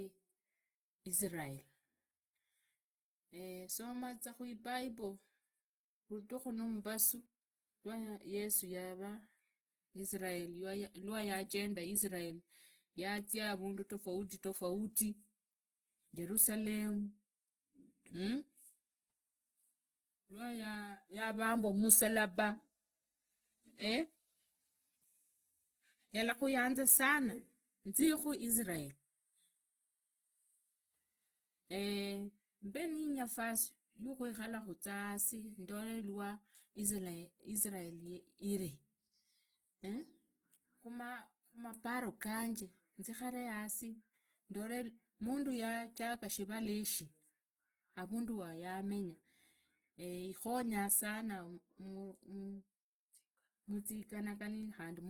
israel nee esoma tsaa khwibible vutukho numpasuu. lwa yesu yavaa israel iwayachenda nenda israel yatsia nendi tofauti tofauti jerusalem mmh iwayaa aa yavampwa khumusalapa nyalaa khuyanzaa sanaa tsiikhuu israel impii ninafasi yukhuu alakho tsia yasi ndolee iwaa, israel. israel irii. khumaparu kanje ndikhalee yaasi ndole noli muntu yachakaa shirala eshii avundu wayamenya ni khandi